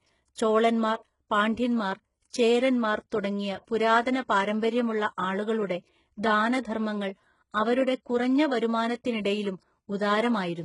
ചോളന്മാർ, പാണ്ഡ്യന്മാർ, ചേരന്മാർ തുടങ്ങിയ പുരാതന പാരമ്പര്യമുള്ള ആളുകളുടെ ദാനധർമ്മങ്ങൾ അവരുടെ കുറഞ്ഞ വരുമാനത്തിനിടയിലും ഉദാരമായിരുന്നു.